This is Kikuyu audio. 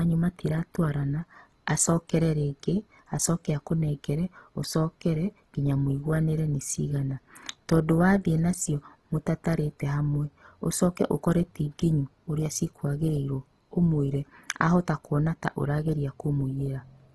manyu matiratwarana, acokere rĩngĩ acoke akũnengere ucokere nginya mũiguanĩre nĩ cigana, tondũ wathiĩ nacio mũtatarĩte hamwe ũcoke ũkore ti nginyu ũrĩa cikwagĩrĩirwo ũmwĩre ahota kuona ta ũrageria kũmũiyĩra.